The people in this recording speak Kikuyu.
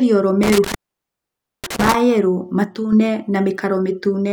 Kiriolo mayelo ns matune na mĩkaro mĩtune.